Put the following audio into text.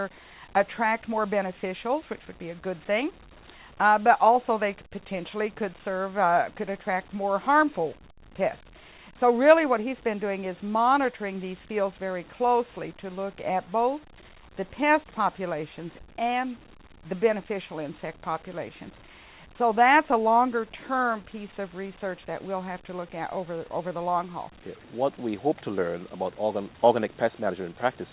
attract more beneficials, which would be a good thing, uh, but also they potentially could serve, uh, could attract more harmful pests. So, really, what he's been doing is monitoring these fields very closely to look at both the pest populations and the beneficial insect populations. So that's a longer term piece of research that we'll have to look at over the, over the long haul. Yeah, what we hope to learn about organ, organic pest management